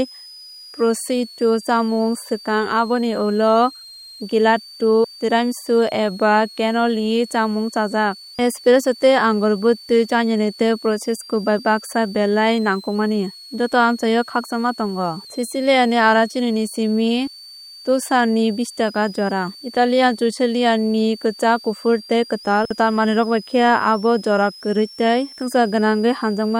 prosciutto chamung swkang aboni ulo gelato tiramisu eba cannoli chamung chajak. Espresso tei angur bwtwi chainani tei prosecco bai baksa belai nangkukmani. Joto amchaio khakchangma tongo sisiliani arancini ni simi tuskan ni bistecca jora. Italian cuisine ni kwchak kuphur tei kwtal kwtal manwirok bai khe abo jora kwrwi tei swngchar gwnangwi hamjakma